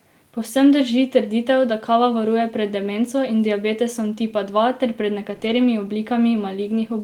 Povsem drži trditev, da kava varuje pred demenco in diabetesom tipa dva ter pred nekaterimi oblikami malignih